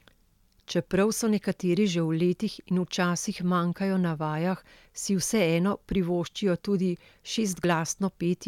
Čeprav so nekateri že v letih in včasih manjkajo na vajah, si vseeno privoščijo tudi šestglasno petje,